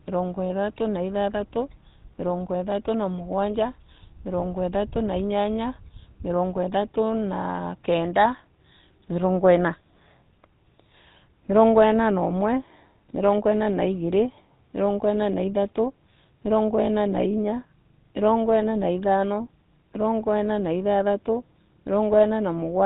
mirongo ithatu na ithathatu. mirongo ithatu na mugwanja miroongo ithatu na inyanya. mirongo ithatu na kenda mirongo